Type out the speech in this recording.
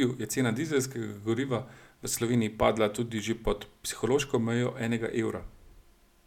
je cena dizelskega goriva v Sloveniji padla tudi že pod psihološko mejo enega evra.